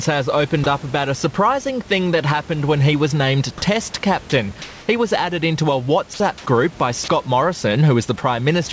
has opened up about a surprising thing that happened when he was named Test Captain. He was added into a WhatsApp group by Scott Morrison, who was the Prime Minister